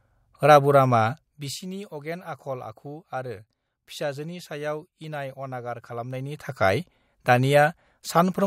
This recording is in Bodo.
राबुरामा बिसिनि अगेन आखल आखु आरो फिसाजोनि सायाव इनाय अनागार खालामनायनि थाखय दानिया सानफ्रोमबो